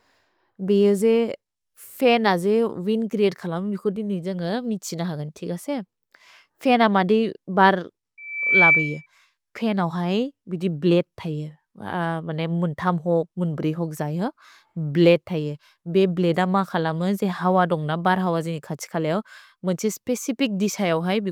भेजे फेन जे wind create कलम् बिको दिन् निजन्ग मिछिन हगन् तिगसे। फेन मदे बर् लब इए। फेन वहि बिदे ब्लदे थ इए। भने मुन्थम् होक् मुन्ब्रि होक् जै हो। भ्लदे थ इए। भे ब्लदे अम कलम् जे हव दोन्ग् न बर् हव जे नि खछ् कले हो। मोन्छे स्पेचिफिच् दिसहे वहि